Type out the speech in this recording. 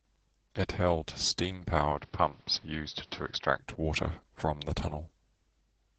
It held steam-powered pumps used to extract water from the tunnel.